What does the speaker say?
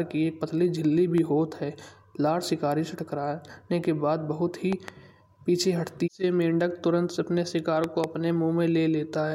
के पतली झिल्ली भी होत हैं। लार शिकार से टकराने के लिए बहुत बहुत ही पीछे हट तो है। मेंढक तुरन्त अपने शिकार को अपने मुंह में ले लेत है।